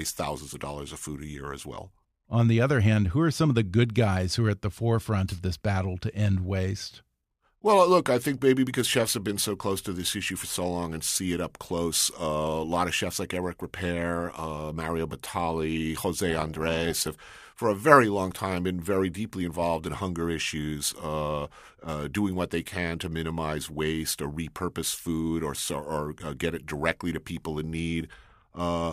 thousands of dollars of food a year as well. On the other hand, who are some of the good guys who are at the forefront of this battle to end waste? Well, uh, look, I think maybe because chefs have been so close to this issue for so long and see it up close, uh, a lot of chefs like Eric Ripert, uh, Mario Batali, Jose Andres have, for a very long time, been very deeply involved in hunger issues, uh, uh doing what they can to minimize waste or repurpose food or, or uh, get it directly to people in need